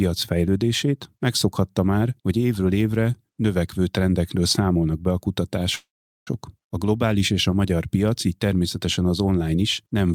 piac fejlődését, megszokhatta már, hogy évről évre növekvő trendekről számolnak be a kutatások. A globális és a magyar piac, így természetesen az online is nem